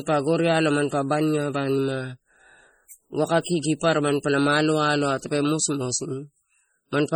tanipa gore aloa mampa lauabanima waka kiki papara panipalama alo ala, mosimosi mampa